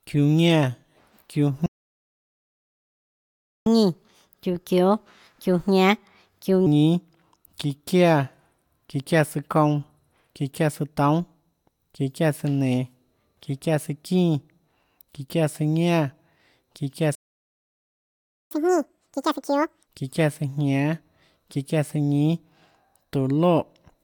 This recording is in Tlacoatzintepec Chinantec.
çiáã tsùâ ñínâ, tóå loè.